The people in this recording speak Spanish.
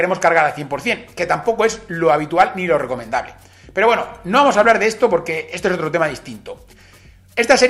queremos cargar al 100%, que tampoco es lo habitual ni lo recomendable. Pero bueno, no vamos a hablar de esto porque esto es otro tema distinto. Esta